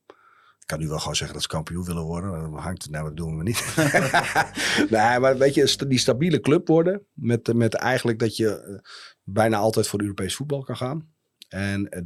kan nu wel gewoon zeggen dat ze kampioen willen worden. Dan hangt het, nou, dat doen we niet. nee, maar weet je, die stabiele club worden. Met, met eigenlijk dat je eh, bijna altijd voor Europees voetbal kan gaan. En, eh,